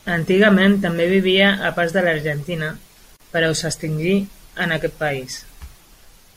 Antigament també vivia a parts de l'Argentina, però s'extingí en aquest país.